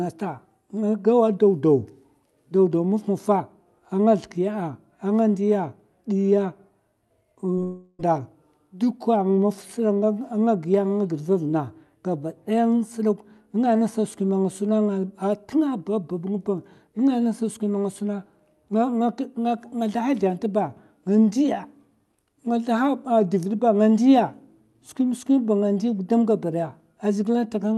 n'ta, nga gawa daw daw, daw daw mafmafa a nga slikiya, a nga ndiya. diya, va'nda, duksa ng'maf sa nga a nga girva vna gabadaya ngs dok nènga ngasa skwi ma suna nga, a tu'nga ba bab ng'ba nènga nasa skwi ma nga suna. nga slaha zlè n'tba nga ndiya, nga slaha divid ntba nga ndiya skwim skwim ba nga ndiya gudam ba gabadaya a zhègila takaha